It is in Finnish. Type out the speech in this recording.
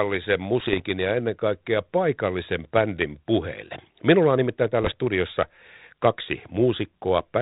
musiikin ja ennen kaikkea paikallisen bändin puheille. Minulla on nimittäin täällä studiossa kaksi muusikkoa